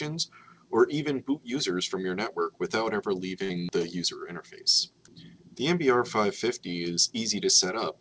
or even boot users from your network without ever leaving the user interface. The MBR 550 is easy to set up